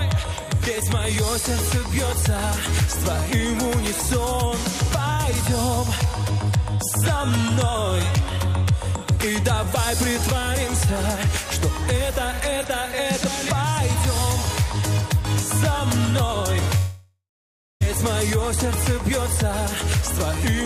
Мое сердце бьется с твоим унисон Пойдем за мной И давай притворимся, что это, это, это Пойдем за мной Ведь мое сердце бьется с твоим